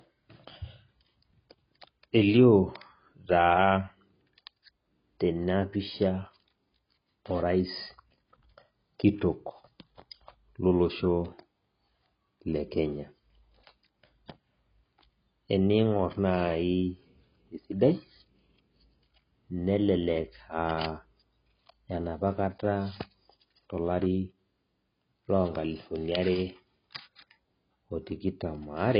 Elio taa tenapisha orais kitok lolosho lekenya eningor naai esidai nelelek aa enaapakata tolari lonkalifuni are otikitam aare